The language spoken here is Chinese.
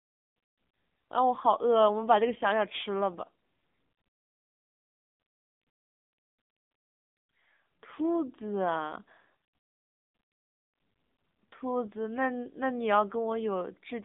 啊，我好饿，我们把这个小鸟吃了吧。兔子啊，兔子，那那你要跟我有制